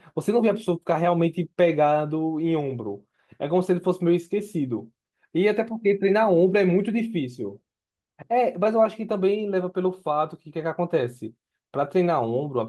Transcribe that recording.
você não vê a pessoa ficar realmente pegado em ombro. É como se ele fosse meio esquecido. E até porque treinar ombro é muito difícil. É, mas eu acho que também leva pelo fato que o que, é que acontece? Para treinar ombro, a